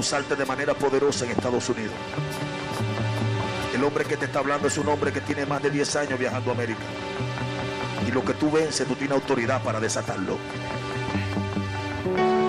usarte de manera poderosa en Estados Unidos. El hombre que te está hablando es un hombre que tiene más de 10 años viajando a América. Y lo que tú vences, tú tienes autoridad para desatarlo